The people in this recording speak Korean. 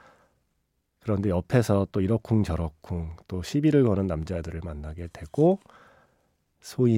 그런데 옆에서 또 이러쿵 저러쿵 또 시비를 거는 남자들을 만나게 되고 소희는